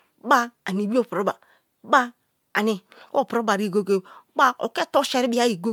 bana ani ibi goiriba bara ani ke opiribariye goye-goye, ba oke tonseri bia ye